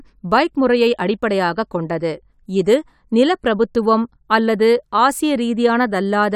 பாய்க் முறையை அடிப்படையாகக் கொண்டது, இது நிலப்பிரபுத்துவம் அல்லது ஆசிய ரீதியானது அல்லாத